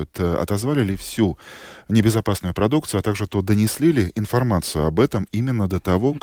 э, отозвали ли всю небезопасную продукцию, а также то донесли ли информацию об этом именно до того,